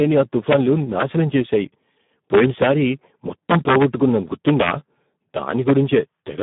ఆ తుఫాన్లు నాశనం చేసాయి. పోయినసారి మొత్తం పోగొట్టుకున్నాం గుర్తుందా? దాని గురించే తెగ